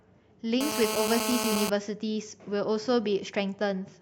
links with overseas universities will also be strengthened